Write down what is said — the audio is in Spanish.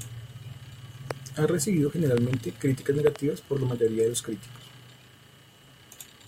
Ha recibido generalmente críticas negativas por la mayoría de los críticos.